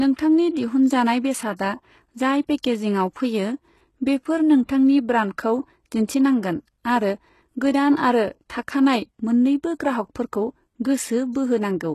नोंथांनि दिहुनजानाय बेसादा जाय पेकेजिंआव फैयो, बेफोर नोंथांनि ब्रान्डखौ दिन्थिनांगोन आरो गोदान आरो थाखानाय मोननैबो ग्राहकफोरखौ गोसो बोहोनांगौ।